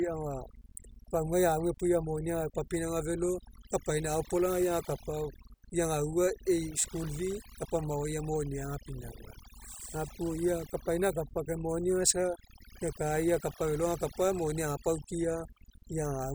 a pagauai ague puo moni agapinauga felo kapaina aopolaga o ia agakapa ia gaua e'i school fee kapa maoai moniai agapinauga. Gapuo ia kapaina akapa kai moni aga